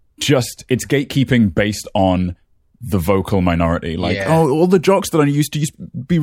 just it's gatekeeping based on the vocal minority. Like, yeah. oh, all the jocks that I used to be